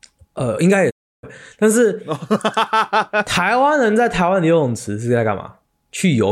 呃，应该也但是 台湾人在台湾的游泳池是在干嘛？去游